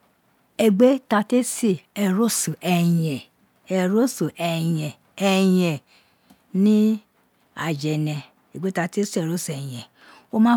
egbe ta te se ẹroso ẹyẹn, eyan ni aja, ene egbe ta te se eroso eyẹn, wo ma